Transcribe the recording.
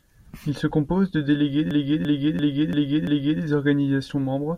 Il se compose de délégués des organisations membres,